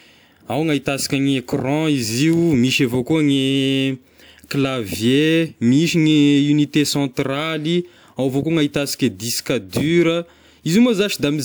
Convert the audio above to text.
ao ny ahitansika gne ecran izy io, misy avao koa gne clavier, misy ny unité centrale-y, ao avao koa ny ahitansika gne disque dure a, izy io ma zashy da